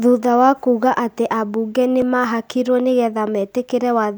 thutha wa kuuga atĩ ambunge nĩ mahakirwo nĩgetha mĩtĩkĩrie watho